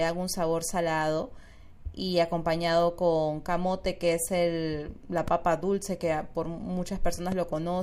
dan un sabor salado y acompañado con camote, que es el, la papa dulce, que por muchas personas lo